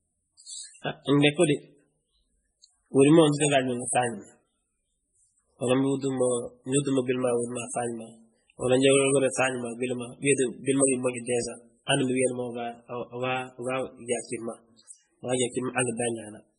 gdag ge de, wédi ma nto gaaji ma ngi fŧafñi ma, unan bitúm mo, ndu túm mo gwili ma a wédi ma a fŧafñi ma. Unan unan yogoryogora fŧafñi ma a gwili ma, wéeti bwili ma gí mmoñe desa. Hande umbi biyal mo nga gyaa, uga gyaa a gjif ma, han gi dan ñaana.